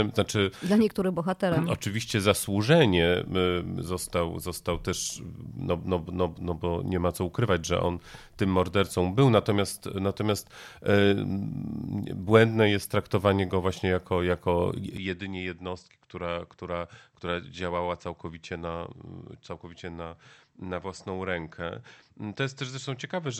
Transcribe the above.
Znaczy, Dla niektórych bohaterem. Oczywiście zasłużenie e, został, został też, no, no, no, no bo nie ma co ukrywać, że on tym mordercą był, natomiast, natomiast błędne jest traktowanie go właśnie jako, jako jedynie jednostki, która, która, która działała całkowicie na, całkowicie na na własną rękę. Mm, to jest też zresztą ciekawe,